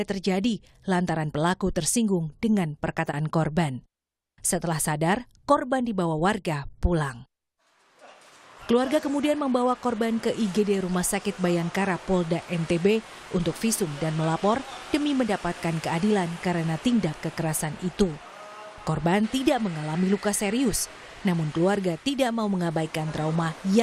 terjadi lantaran pelaku tersinggung dengan perkataan korban. Setelah sadar, korban dibawa warga pulang. Keluarga kemudian membawa korban ke IGD Rumah Sakit Bayangkara Polda NTB untuk visum dan melapor demi mendapatkan keadilan karena tindak kekerasan itu. Korban tidak mengalami luka serius, namun keluarga tidak mau mengabaikan trauma yang